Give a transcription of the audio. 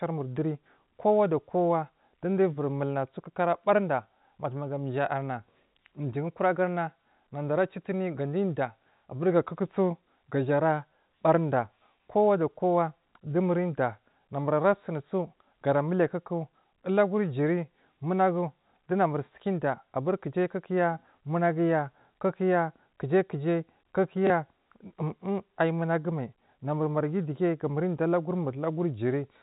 musharmur duri kowa da kowa dowo du uviri mulnasu kuku ara bari da jayarna jun kura garna nada ara citini gada udiyya abur ga kukusu gar a barida kowa da kowa dowomur udiyya namur ara siniso gara muliya kuku ulaguri jiri kuku dowo namur suka diyya kujai kukuya munaguya kuku kujai kujai kuku um um ayi muna gu mai namur marghi duge ganamur udiyya ulagur mur lagur ciri.